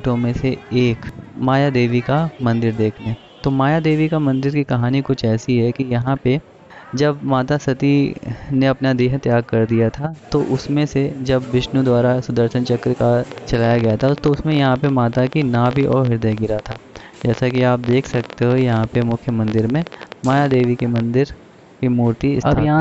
में से एक माया देवी का मंदिर देखने तो माया देवी का मंदिर की कहानी कुछ ऐसी है कि यहाँ पे जब माता सती ने अपना देह त्याग कर दिया था तो उसमें से जब विष्णु द्वारा सुदर्शन चक्र का चलाया गया था तो उसमें यहाँ पे माता की नाभि और हृदय गिरा था जैसा कि आप देख सकते हो यहाँ पे मुख्य मंदिर में माया देवी के मंदिर की मूर्ति अब यहाँ